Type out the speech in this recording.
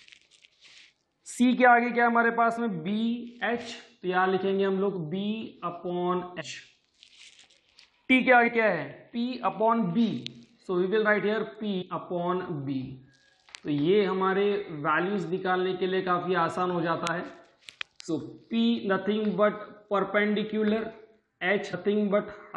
सी के आगे क्या हमारे पास में बी एच तो यहां लिखेंगे हम लोग बी अपॉन टी के आगे क्या है P upon B so we will write here P upon B तो ये हमारे वैल्यूज़ निकालने के लिए काफ़ी आसान हो जाता है so P nothing but perpendicular H nothing but